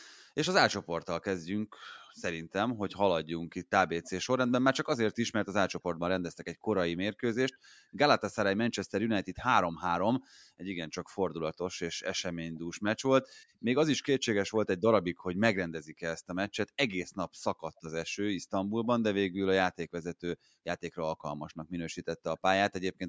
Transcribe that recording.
és az álcsoporttal kezdjünk, szerintem, hogy haladjunk itt ABC sorrendben, már csak azért is, mert az A csoportban rendeztek egy korai mérkőzést. Galatasaray Manchester United 3-3, egy igencsak fordulatos és eseménydús meccs volt. Még az is kétséges volt egy darabig, hogy megrendezik-e ezt a meccset. Egész nap szakadt az eső Isztambulban, de végül a játékvezető játékra alkalmasnak minősítette a pályát. Egyébként